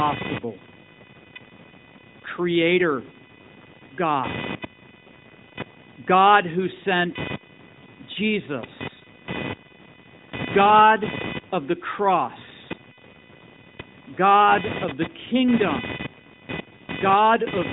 impossible, creator God. God who sent Jesus. God of the cross. God of the kingdom. God of